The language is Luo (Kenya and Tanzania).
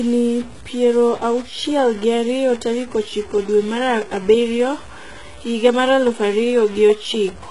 piero auchiel gi ariyo tarik ochiko dwe mar abiriyo higa mar aluf ariyo gi ochiko